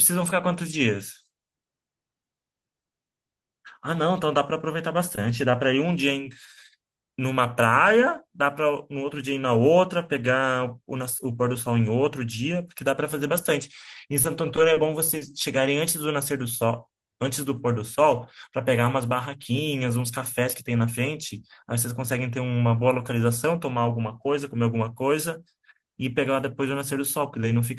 vão ficar quantos dias? Ah, não, então dá para aproveitar bastante. Dá para ir um dia em numa praia, dá para no outro dia ir na outra, pegar o, nas- o pôr do sol em outro dia, porque dá para fazer bastante. Em Santo Antônio é bom vocês chegarem antes do nascer do sol, antes do pôr do sol, para pegar umas barraquinhas, uns cafés que tem na frente. Aí vocês conseguem ter uma boa localização, tomar alguma coisa, comer alguma coisa e pegar depois do nascer do sol, porque daí não